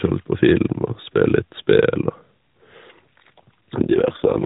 sjå litt på film og spille litt spill og diverse anna.